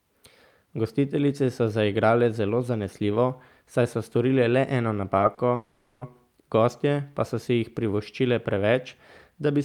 Gostiteljice so zaigrale zelo zanesljivo, saj so storile le eno napako, gostje pa so si jih privoščile preveč, da bi